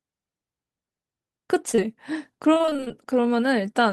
그치? 그러면, 그러면은 일단,